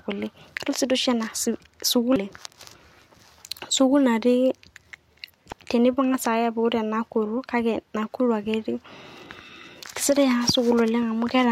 oleng', kadol sii doi oshi naa sukuul oleng', sukuul natii tenibung'a sai apuku te Nakuru kake Nakuru ake etii. Kisidai ena sukuul oleng' amu keeta